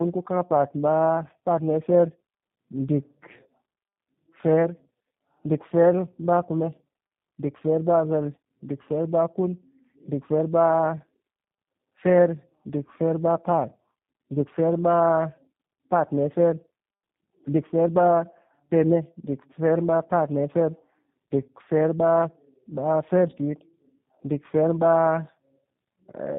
kun ku kakapa'at ba pa'at me ferr, ɗik ferr, ɗik ferr ba kume ɗik ferr ba vel, ɗik ferr ba kun, ɗik ferr ba ferr, ɗik ferr ba pa'at, ɗik ferr me pa'at me ferr, ɗik ferr ba peme, ɗik ferr ba pa'at me ferr, ɗik ferr tit, ɗik fer ba